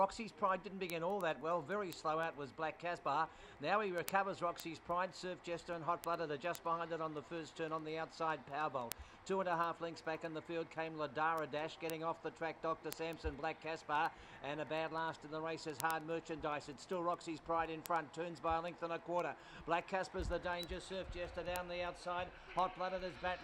Roxy's Pride didn't begin all that well. Very slow out was Black Caspar. Now he recovers Roxy's Pride. Surf Jester and Hot Blooded are just behind it on the first turn on the outside Powerball. Two and a half lengths back in the field came Ladara Dash getting off the track. Dr. Sampson, Black Caspar, and a bad last in the race is Hard Merchandise. It's still Roxy's Pride in front. Turns by a length and a quarter. Black Caspar's the danger. Surf Jester down the outside. Hot Blooded is battling